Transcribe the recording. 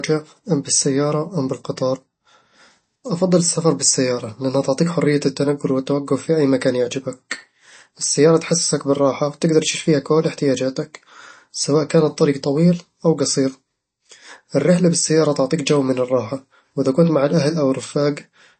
أم بالسيارة، أم بالقطار؟ أفضل السفر بالسيارة، لأنها تعطيك حرية التنقل والتوقف في أي مكان يعجبك السيارة تحسسك بالراحة وتقدر تشيل فيها كل احتياجاتك، سواء كان الطريق طويل أو قصير الرحلة بالسيارة تعطيك جو من الراحة، وإذا كنت مع الأهل أو الرفاق،